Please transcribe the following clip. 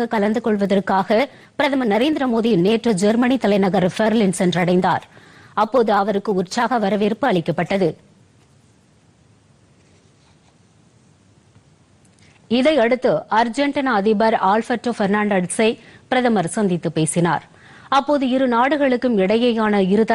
கலந்து கொள்வதற்காக பிரதமர் நரேந்திர மோடி நேற்று ஜெர்மனி தலைநகர் பெர்லின் சென்றடைந்தார் அப்போது அவருக்கு உற்சாக வரவேற்பு அளிக்கப்பட்டது இதையடுத்து அர்ஜென்டினா அதிபர் ஆல்பர்டோ பெர்னாண்டஸை பிரதமர் சந்தித்து பேசினார் அப்போது இரு நாடுகளுக்கும் இடையேயான